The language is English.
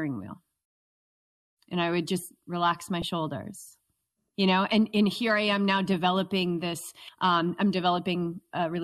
wheel and I would just relax my shoulders, you know? And, and here I am now developing this, um, I'm developing a